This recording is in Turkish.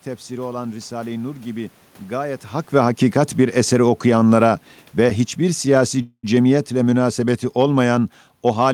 tefsiri olan Risale-i Nur gibi gayet hak ve hakikat bir eseri okuyanlara ve hiçbir siyasi cemiyetle münasebeti olmayan o halis